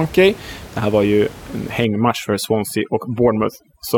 Det här var ju en hängmatch för Swansea och Bournemouth.